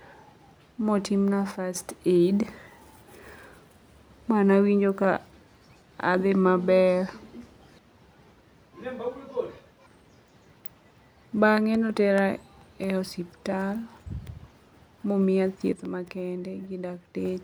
motimna first aid, ma nawinjo ka adhi ,maber. Bang'e notera e osiptal momiya thieth makende gi dakteche